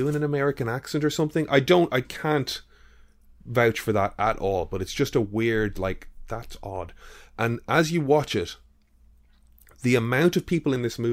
an American accent or something? I don't. I can't vouch for that at all. But it's just a weird like that's odd. And as you watch it, the amount of people in this